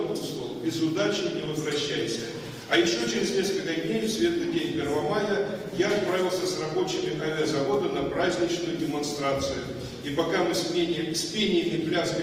напутствовал. Без удачи не возвращайся. А еще через несколько дней, в светлый день 1 мая, я отправился с рабочими авиазавода на праздничную демонстрацию – и пока мы с, пением, с пением и плясками